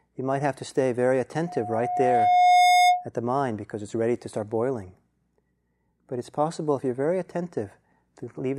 You might have to stay very attentive right there at the mind because it's ready to start boiling. But it's possible if you're very attentive to leave